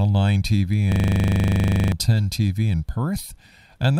9 TV 10 TV in Perth. And